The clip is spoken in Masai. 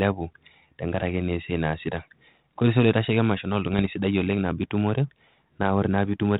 ainyiang'u tenkaraki naa esiai naasita. Ore sii ilaitashoki emasho naa oltung'ani sidai oleng' nabo itumure naa ore itumure